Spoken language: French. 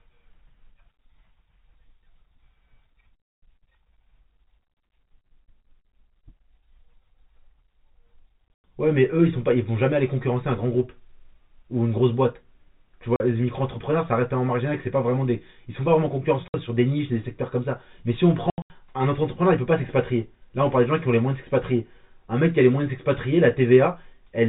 Ouais, mais eux, ils sont pas, ils vont jamais aller concurrencer un grand groupe ou une grosse boîte. Tu vois, les micro-entrepreneurs, ça reste un marginal, que c'est pas vraiment des. Ils sont pas vraiment concurrentiels sur des niches, des secteurs comme ça. Mais si on prend un autre entrepreneur, il peut pas s'expatrier. Là, on parle des gens qui ont les moyens de s'expatrier. Un mec qui a les moyens de s'expatrier, la TVA, elle